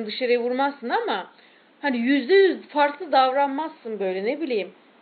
dışarıya vurmazsın ama hani yüzde yüz farklı davranmazsın böyle ne bileyim.